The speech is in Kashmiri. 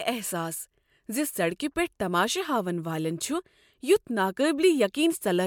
یِہ احساس ز سڑکہ پیٹھ تماشہِ ہاون والین چھُ یُتھ ناقابلِ یقین